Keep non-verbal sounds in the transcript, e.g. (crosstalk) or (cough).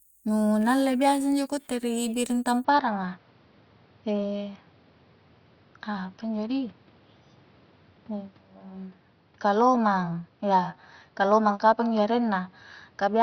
na alle biasa injo ku utte ri biring tamparanga (hesitation) apanjo dih (hesitation) kalomang yaa kalomang kapang injo arenna ka